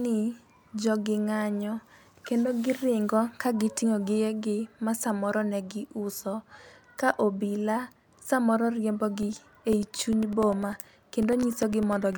ni jogi ng'anyo kendo giringo kagi ting'o gigegi ma samoro ne giuso ka obila samoro riembo gi e chuny boma kendo nyiso gi mondo